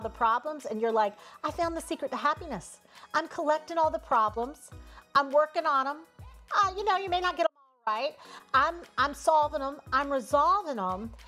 the problems, and you're like, I found the secret to happiness. I'm collecting all the problems, I'm working on them. Uh, ah, you know, you may not get right. I'm, I'm solving them, I'm resolving them,